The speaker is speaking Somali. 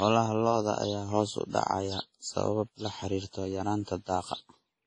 Xoolaha lo'da ayaa hoos u dhacaya sabab la xiriirta yaraanta daaqa.